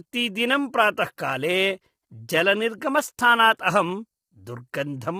प्रतिदिनं प्रातःकाले जलनिर्गमस्थानात् अहं दुर्गन्धम्